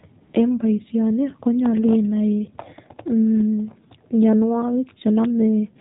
En boishonik konyolu inai mionwokik chenome